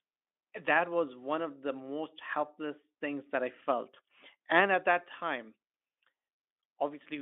that was one of the most helpless things that I felt. And at that time, obviously,